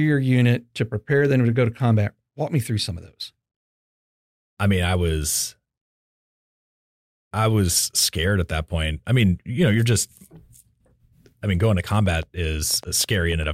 your unit to prepare them to go to combat. Walk me through some of those. I mean, I was I was scared at that point. I mean, you know, you're just I mean, going to combat is scary in and of